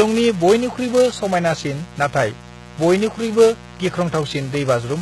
शिलंनि बयनिख्रुइबो समायनासिन नाथाय बयनिख्रुइबो गिख्रंथावसिन दैबाज्रुम